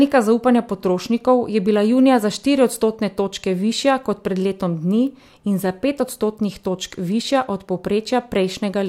zaupanja potrošnikov je bila junija za štiri odstotne točke višja kot pred letom dni in za pet odstotnih točk višja od povprečja prejšnjega